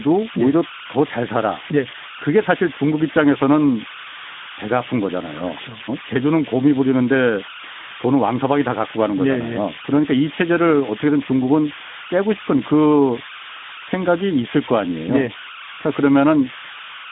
예. 오히려 예. 더잘 살아. 예. 그게 사실 중국 입장에서는 배가 아픈 거잖아요. 그렇죠. 어? 제주는 곰이 부리는데 돈은 왕서방이 다 갖고 가는 거잖아요. 예. 그러니까 이 체제를 어떻게든 중국은 깨고 싶은 그 생각이 있을 거 아니에요. 네. 자 그러면은